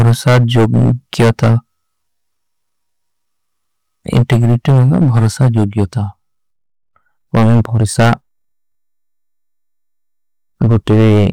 ଭରସାଦ ଜୋଗ୍ଯତା ଇଂଟେଗ୍ରୀଟୀ। ମେଂ ଭରସାଦ ଜୋଗ୍ଯତା ପର ମେଂ ଭରସାଦ। ଗୁଟେଵେ